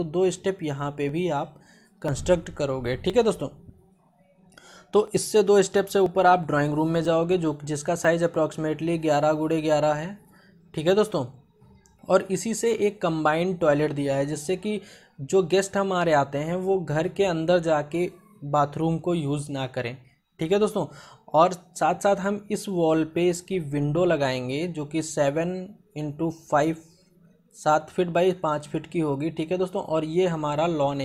तो दो स्टेप यहाँ पे भी आप कंस्ट्रक्ट करोगे ठीक है दोस्तों तो इससे दो स्टेप से ऊपर आप ड्राइंग रूम में जाओगे जो जिसका साइज़ अप्रॉक्सीमेटली ग्यारह गुड़े ग्यारह है ठीक है दोस्तों और इसी से एक कंबाइंड टॉयलेट दिया है जिससे कि जो गेस्ट हमारे आते हैं वो घर के अंदर जाके बाथरूम को यूज़ ना करें ठीक है दोस्तों और साथ साथ हम इस वॉल पे इसकी विंडो लगाएंगे जो कि सेवन इंटू फाइव सात फिट बाई पाँच फिट की होगी ठीक है दोस्तों और ये हमारा लॉन